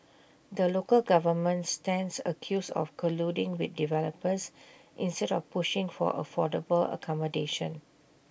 the local government stands accused of colluding with developers instead of pushing for affordable accommodation